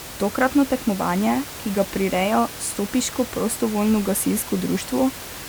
Tokratno tekmovanje, ki ga prireja stopiško prostovoljno gasilsko društvo,